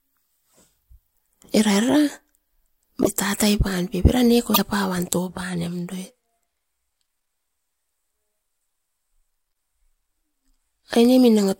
Era era, tatai pam pep neko siapam topainemdoit. Ainemi nanga